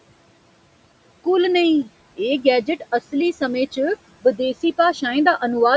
बिलकुल नेईं! एह् गैजट असली समें च बदेसी भाशाएं दा अनुवाद